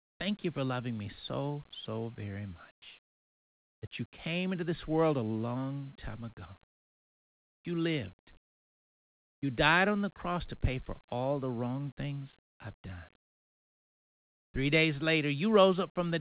Thank you for loving me so, so very much. That you came into this world a long time ago. You lived. You died on the cross to pay for all the wrong things I've done. Three days later, you rose up from the